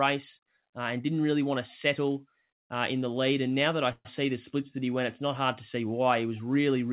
race uh, and didn't really want to settle uh, in the lead. And now that I see the splits that he went, it's not hard to see why. He was really,